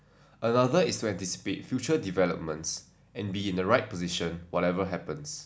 another is to anticipate future developments and be in the right position whatever happens